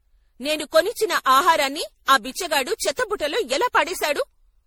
నేను కొనిచ్చిన ఆహారాన్ని ఆ బిచ్చగాడు చెత్తబుట్టలో ఎలా పడేసాడు?